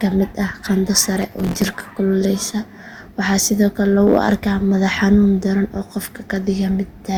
ka mid ah qandho sare oo jirka kululeysa. Waxaa sidoo kale lagu arkaa madax xanuun daran oo qofka ka dhiga mid